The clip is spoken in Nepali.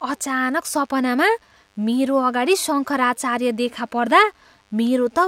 अचानक सपनामा मेरो अगाडि शङ्कराचार्य देखा पर्दा मेरो त